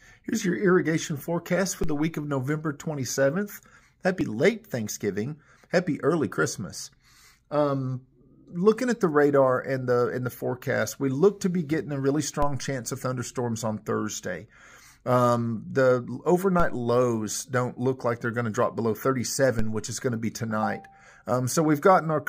Here's your irrigation forecast for the week of November 27th. Happy late Thanksgiving. Happy early Christmas. Um, looking at the radar and the and the forecast, we look to be getting a really strong chance of thunderstorms on Thursday. Um, the overnight lows don't look like they're going to drop below 37, which is going to be tonight. Um, so we've gotten our